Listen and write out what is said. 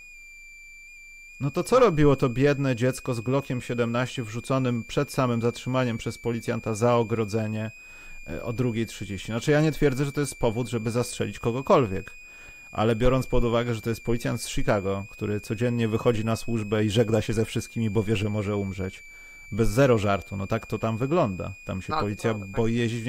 No to co robiło to biedne dziecko z Glockiem 17 wrzuconym przed samym zatrzymaniem przez policjanta za ogrodzenie e, o 2.30? Znaczy ja nie twierdzę, że to jest powód, żeby zastrzelić kogokolwiek ale biorąc pod uwagę, że to jest policjant z Chicago, który codziennie wychodzi na służbę i żegna się ze wszystkimi, bo wie, że może umrzeć. Bez zero żartu, no tak to tam wygląda. Tam się no, policja tak, boi jeździć w